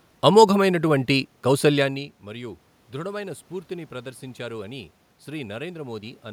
అమోఘమైనటువంటి కౌశల్యాన్ని మరియు దృఢమైన స్ఫూర్తి ని ప్రదర్శించారు అని శ్రీ నరేంద్ర మోదీ